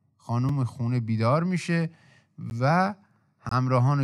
خانم خونه بیدار میشه و همراهان